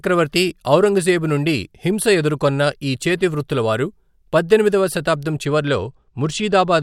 చక్రవర్తి ఔరంగజేబు నుండి హింస ఎదుర్కొన్న ఈ చేతి వృత్తులవారు పద్దెనిమిదవ శతాబ్దం చివర్లో ముర్షిదాబాద్